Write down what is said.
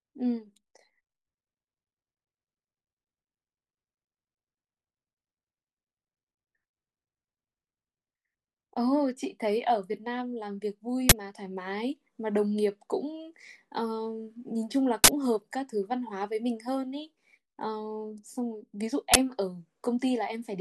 ừ ồ chị thấy ở Việt Nam làm việc vui mà thoải mái mà đồng nghiệp cũng ờ, nhìn chung là cũng hợp các thứ văn hóa với mình hơn ý Ờ, xong rồi, ví dụ em ở công ty là em phải đi